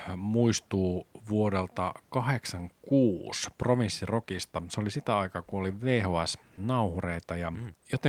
muistuu vuodelta 86 provinssirokista. Se oli sitä aikaa, kun oli VHS-nauhureita ja mm.